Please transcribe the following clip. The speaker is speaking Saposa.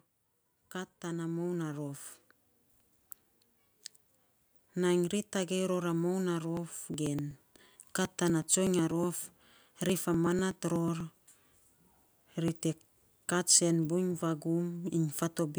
kat tana moun na rof, nainy ri tagei ror a moun na rof, kat tana tsoiny a rof, ri famanat ror, ri te kat buiny sen vagum iny fatobiny